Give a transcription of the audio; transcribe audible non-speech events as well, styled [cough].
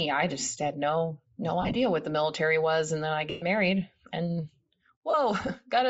I just had no no idea what the military was and then I get married and whoa, [laughs] got to